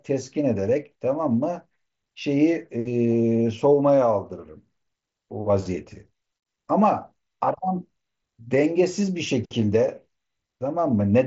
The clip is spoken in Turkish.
teskin ederek tamam mı? Şeyi ee, soğumaya aldırırım o vaziyeti. Ama adam dengesiz bir şekilde tamam mı?